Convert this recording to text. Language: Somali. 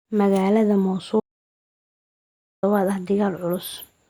Magaalada Mosul todobaad ah dagaal culus.